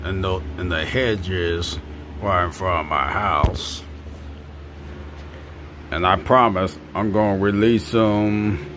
in the in the hedges right in front of my house. And I promise I'm gonna release them